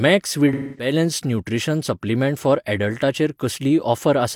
Maxvida balanced nutrition supplement for ऍडल्टाचेर कसलीय offer आसा